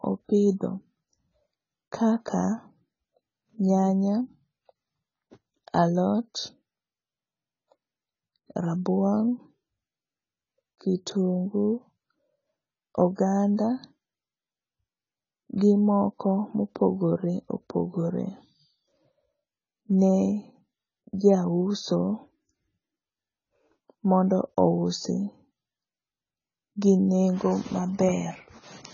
opiodho kaka nyanya, alot, rabuon, kitungu, oganda gi moko mopogore opogore ne jauso mondo ousi gi nengo maber,